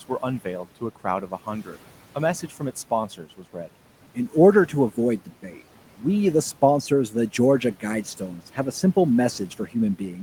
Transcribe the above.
were unveiled to a crowd of a 100. A message from its sponsors was read. In order to avoid debate, we, the sponsors of the Georgia Guidestones, have a simple message for human beings